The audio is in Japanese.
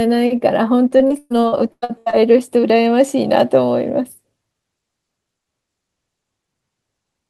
えないから、本当にその歌歌える人羨ましいなと思います。